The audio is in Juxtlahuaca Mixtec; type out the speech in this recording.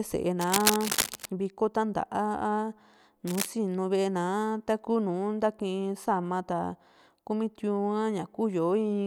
sée na, a viko tantaa, a nu sinu ve´e na a, takunu ntaki sa´ma ta ku´mi tiu´n ka a ña ku yó´o in